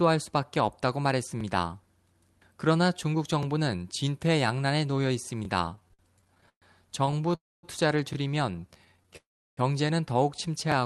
수밖에 없다고 말했습니다. 그러나 중국 정부는 진퇴양난에 놓여 있습니다. 정부 투자를 줄이면 경제는 더욱 침체하고